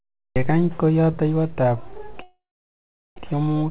Kengany ko yateiywotap tiemutik